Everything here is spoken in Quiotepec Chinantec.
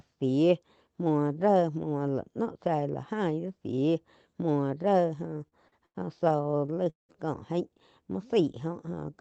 zíh muo ré la noh shai la jain do shí muo ré joh joh zóh laig có jain muo záig joh oh